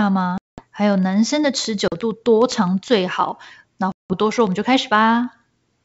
吗？还有男生的持久度多长最好？那多说，我们就开始吧。